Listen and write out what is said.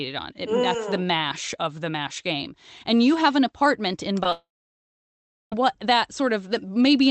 on. It, mm. That's the mm. mash of the mash game. And you have an apartment in Bali. what that sort of maybe